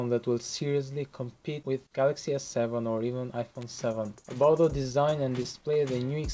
that will seriously compete with Galaxy S7 or even iPhone 7. About the design and display, the new